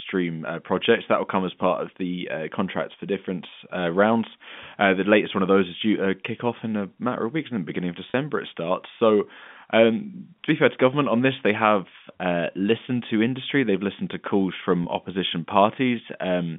stream uh, projects. That will come as part of the uh, contracts for difference uh, rounds. Uh, the latest one of those is due to kick off in a matter of weeks, in the beginning of December it starts. So, um, to be fair to government on this, they have uh, listened to industry. They've listened to calls from opposition parties. Um,